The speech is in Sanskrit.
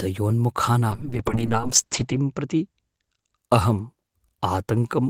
उदयोन्मुखानां विपणिनां स्थितिं प्रति अहं आतङ्कम्